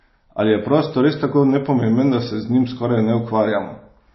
Ali je prostor res tako nepomemben, da se z njim skoraj ne ukvarjamo?